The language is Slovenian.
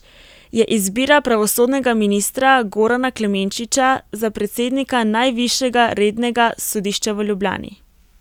je izbira pravosodnega ministra Gorana Klemenčiča za predsednika najvišjega rednega sodišča v Ljubljani.